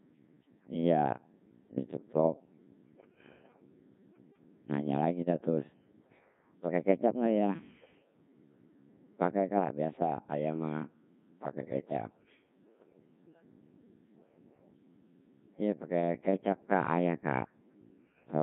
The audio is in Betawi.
iya diceplok nanya lagi dah tu, pake kecap nggak yah, pake kak biasa ayah mah pake kecap ya pake kecap kak ayah kak soalnya